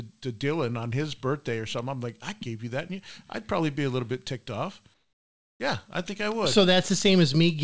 to Dylan on his birthday or something, I'm like, I gave you that. And you, I'd probably be a little bit ticked off. Yeah, I think I would. So that's the same as me